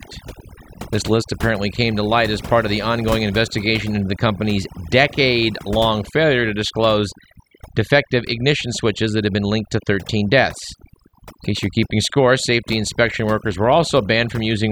This list apparently came to light as part of the ongoing investigation into the company's decade long failure to disclose defective ignition switches that have been linked to 13 deaths. In case you're keeping score, safety inspection workers were also banned from using